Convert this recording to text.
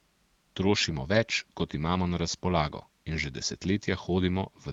Trošimo več, kot imamo na razpolago, in že desetletja hodimo v